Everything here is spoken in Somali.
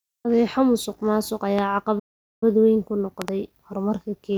Fadeexado musuqmaasuq ayaa caqabad weyn ku noqday horumarka